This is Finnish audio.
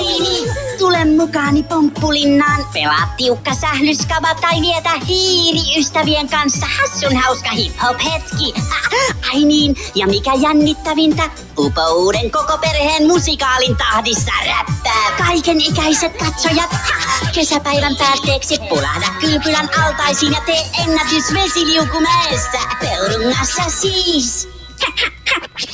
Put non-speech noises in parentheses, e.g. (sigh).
tiimi. Tule mukaani pomppulinnaan. Pelaa tiukka sählyskaba tai vietä hiiri ystävien kanssa. Hassun hauska hip-hop hetki. (laughs) Ai niin, ja mikä jännittävintä, upouden koko perheen musikaalin tahdissa räppää. Kaiken ikäiset katsojat, (laughs) kesäpäivän päätteeksi pulahda kylpylän altaisiin ja tee ennätys vesiliukumäessä.